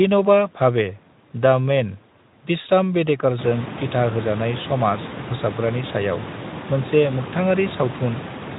Vinoba Bhave, the man, Vishram बेडेकरजों दिथा होजानाय समाज-फोसाबग्रानि सायाव मोनसे मोखथाङारि सावथुन